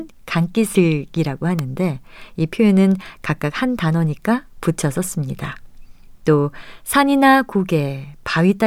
강기슭이라고 하는데 이 표현은 각각 한 단어니까 붙여 썼습니다. 또 산이나 고개, 바위